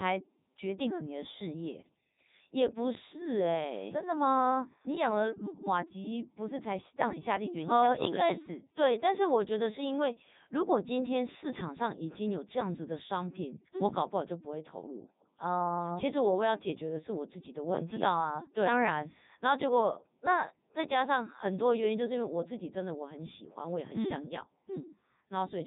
还决定了你的事业，也不是哎，真的吗？你养了马吉，不是才让你下定决心？呃，应该是对，但是我觉得是因为，如果今天市场上已经有这样子的商品，我搞不好就不会投入哦。其实我我要解决的是我自己的问题，我知道啊，对，当然。然后结果那再加上很多原因，就是因为我自己真的我很喜欢，我也很想要，嗯，然后所以